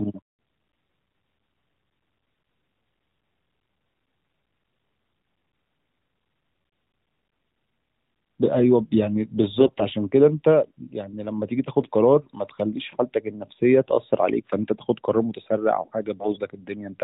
ب- ايوه يعني بالظبط عشان كده انت يعني لما تيجي تاخد قرار ما تخليش حالتك النفسيه تاثر عليك فانت تاخد قرار متسرع او حاجه باظ لك الدنيا انت